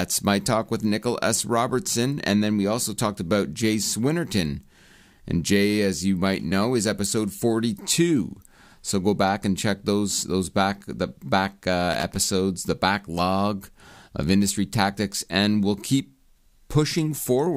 that's my talk with Nichol S. Robertson. And then we also talked about Jay Swinnerton. And Jay, as you might know, is episode 42. So go back and check those those back the back uh, episodes, the backlog of industry tactics, and we'll keep pushing forward